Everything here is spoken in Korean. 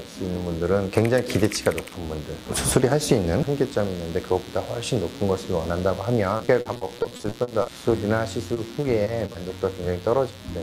수 있는 분들은 굉장히 기대치가 높은 분들 수술이 할 수 있는 한계점이 있는데 그것보다 훨씬 높은 것을 원한다고 하면 해결 방법도 없을 뿐더러 수술이나 시술 후에 만족도가 굉장히 떨어지기